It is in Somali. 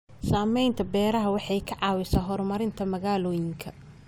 Samaynta beero waxay ka caawisaa horumarinta magaalooyinka.